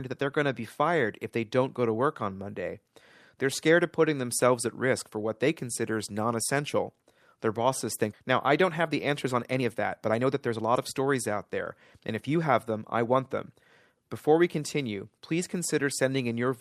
that they're going to be fired if they don't go to work on Monday. They're scared of putting themselves at risk for what they consider is non essential. Their bosses think Now, I don't have the answers on any of that, but I know that there's a lot of stories out there, and if you have them, I want them. Before we continue, please consider sending in your